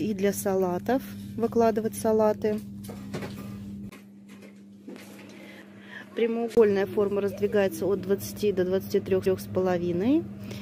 и для салатов, выкладывать салаты. Прямоугольная форма раздвигается от 20 до 23,5